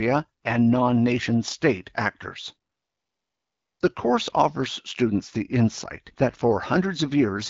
Korea, and non nation state actors. The course offers students the insight that for hundreds of years